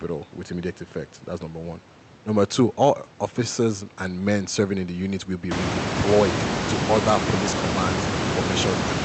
capital with immediate effect. That's number one. Number two, all officers and men serving in the unit will be redeployed to other police commands, formations, and